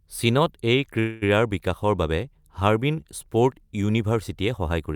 চীনত এই ক্ৰীড়াৰ বিকাশৰ বাবে হাৰবিন স্প’ৰ্ট ইউনিভাৰ্চিটিয়ে সহায়